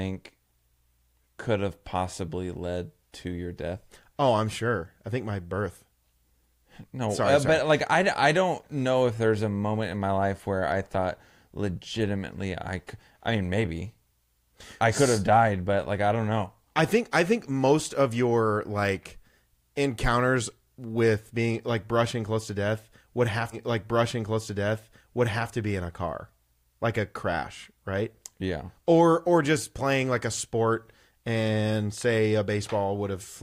think could have possibly led to your death? Oh, I'm sure. I think my birth. No, uh, sorry, uh, sorry. but like I, I don't know if there's a moment in my life where I thought legitimately I I mean maybe I could have died, but like I don't know. I think I think most of your like encounters with being like brushing close to death would have to be in a car, like a crash, right? Yeah. Or or just playing like a sport and say a baseball would have flown